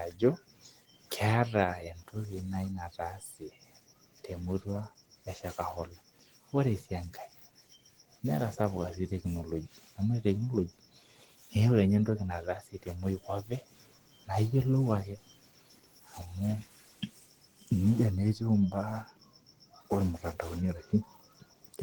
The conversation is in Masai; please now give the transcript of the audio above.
ajo keetaa naji entoki nataase. Te murua ee Shakahola. Ore sii enkae netasapuka sii teknojia tenilo pooki weji ewetai entoki naatase nai yiolou ake amu neija naa etiuiibaa ormutandao